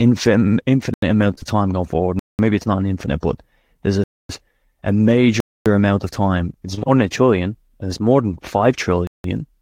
infinite, infinite amount of time going forward. Maybe it's not an infinite, but there's a, a major amount of time. It's more than a trillion. It's more than five trillion,